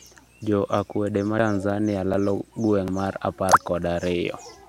Jo akwede ma Tanzania lalo gweng' mar apar kod ariyo